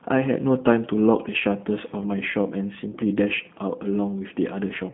I had no time to lock the shutters of my shop and simply dashed out along with the other